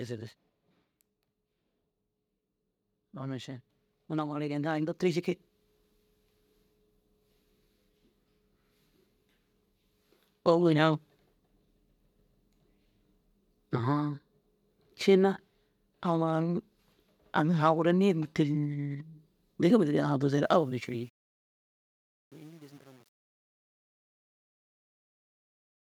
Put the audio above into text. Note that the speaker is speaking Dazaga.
Unnu amma ara ini geentigaa ginna duturii jikii. Au inaa ahan ciina amma ara unnu am saga guru niir têi digi mar tuzuere abama cûroyiŋ. Mire înni gis ntoo na gisinni. Ña te geentiŋaa? Wurdaa